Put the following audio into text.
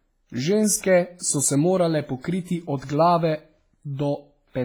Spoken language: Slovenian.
Ženske so se morale pokriti od glave do